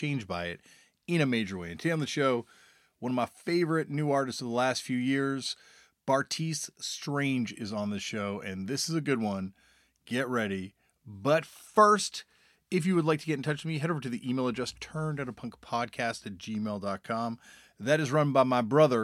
changed by it in a major way. And today on the show, one of my favorite new artists of the last few years, Bartees Strange, is on the show, and this is a good one. Get ready. But first, if you would like to get in touch with me, head over to the email address turned at a punk podcast at gmail.com. That is run by my brother